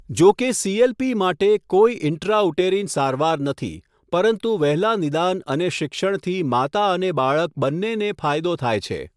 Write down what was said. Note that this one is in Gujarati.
જોકે સી.એલ.પી. માટે કોઈ ઇન્ટ્રાઉટેરિન સારવાર નથી, પરંતુ વહેલા નિદાન અને શિક્ષણથી માતા અને બાળક બંનેને ફાયદો થાય છે.